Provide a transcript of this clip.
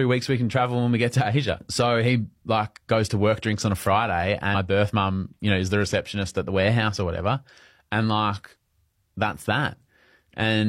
weeks we can travel when we get to Asia. So he like goes to work drinks on a Friday and my birth mum, you know, is the receptionist at the warehouse or whatever. And like, that's that. And